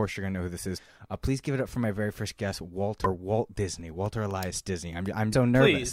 course you're gonna know who this is. Uh, please give it up for my very first guest, Walter or Walt Disney, Walter Elias Disney. I'm I'm so nervous. Please,